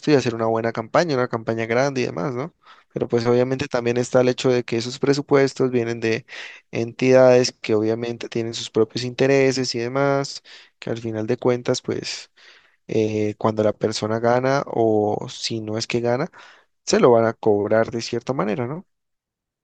y hacer una buena campaña, una campaña grande y demás, ¿no? Pero pues obviamente también está el hecho de que esos presupuestos vienen de entidades que obviamente tienen sus propios intereses y demás, que al final de cuentas, pues eh, cuando la persona gana o si no es que gana, se lo van a cobrar de cierta manera, ¿no?